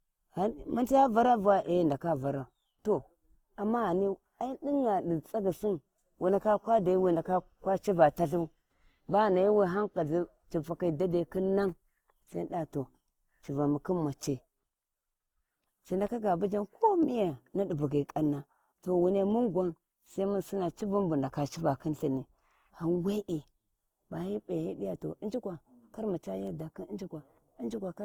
mata vara vuwa ee ghi ndaka Varau amma ai dingha di tsagyisin wu ndaka kwadai wi ndaka kwa civa falhu baghi nahi hankalisin fakhi daddai khin van sai mun dava to civanu kwin maci ci ndaka ga bijan komiya nidi bugyi ƙauna to wunai mun gwan sai mun sinna civun bu ghi ndaka civan khi lhini ghan wee bahi P’hin hi diva injikwa injikwa kar maca gardo khin injikwa injika kar